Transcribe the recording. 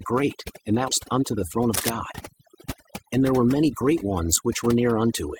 great, and that unto the throne of God. And there were many great ones which were near unto